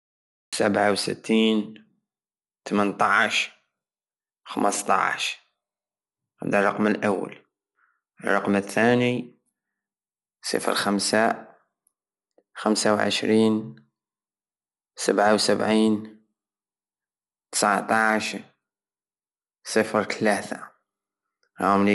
سبعة وستين تمنطاش خمسطاش هدا الرقم الاول الرقم التاني صفر خمسة خمسة وعشرين سبعة وسبعين تسعطاش صفر تلاثة هامليك